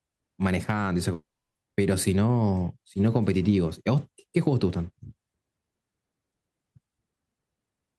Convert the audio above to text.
manejando y esas Pero si no, si no competitivos. ¿Y a vos qué juegos te gustan?